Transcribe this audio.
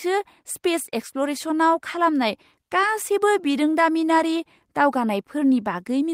space एक्सप्ल'रेसनआव खालामनाय गासैबो बिरोंदामिनारि दावगानायफोरनि बागै